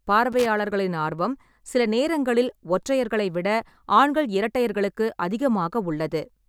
பார்வையாளர்களின் ஆர்வம், சில நேரங்களில், ஒற்றையர்களை விட ஆண்கள் இரட்டையர்களுக்கு அதிகமாக உள்ளது.